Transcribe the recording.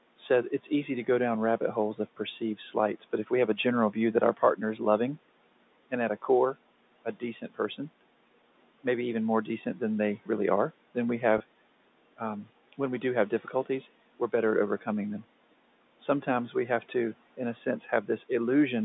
said it's easy to go down rabbit holes of perceived slights, but if we have a general view that our partner is loving and at a core, a decent person, maybe even more decent than they really are, then we have, um, when we do have difficulties, we're better at overcoming them. Sometimes we have to, in a sense, have this illusion